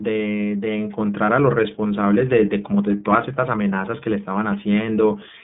de, de encontrar a los responsables de, de como de todas estas amenazas que le estaban haciendo,